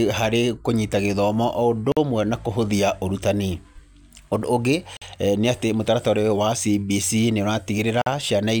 harĩ kũnyita gĩthomo o ũndũ ũmwe na kũhũthia ũrutani. Ũndũ ũngĩ nĩ atĩ mũtaratara ũyũ wa CBC nĩũratigĩrĩra ciana